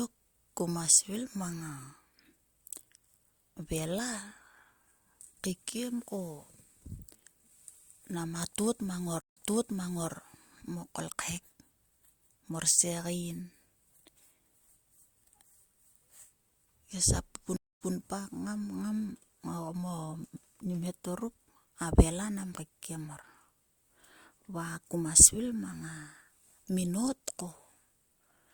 ko mas svil mang a vela keikeimko nama tot mang ngor mo kolkhek. morsegein. ngiasia pumpa ngan ngan o mo ni mhetor ruk a vela nam keikiem mor. Va kuma svil mang a minot ko